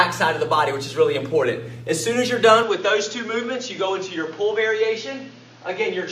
back side of the body, which is really important. As soon as you're done with those two movements, you go into your pull variation, Again, you're